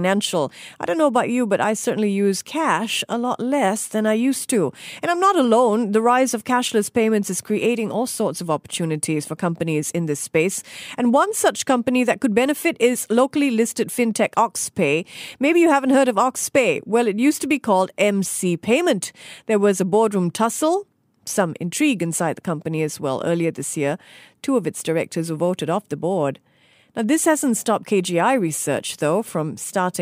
Financial. I don't know about you, but I certainly use cash a lot less than I used to. And I'm not alone. The rise of cashless payments is creating all sorts of opportunities for companies in this space. And one such company that could benefit is locally listed fintech OxPay. Maybe you haven't heard of OxPay. Well, it used to be called MC Payment. There was a boardroom tussle some intrigue inside the company as well. Earlier this year, two of its directors were voted off the board. Now, this hasn't stopped KGI Research, though, from starting